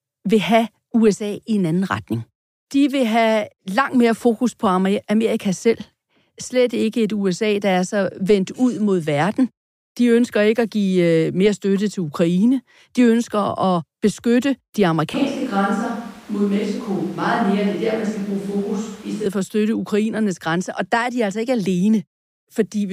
vil have USA i en anden retning. De vil have langt mere fokus på Amerika selv. Slet ikke et USA, der er så vendt ud mod verden. De ønsker ikke at give øh, mere støtte til Ukraine. De ønsker at beskytte de amerikanske grænser mod Mexico meget mere. Det er der, man skal bruge fokus, i stedet for at støtte ukrainernes grænser. Og der er de altså ikke alene. Fordi hvis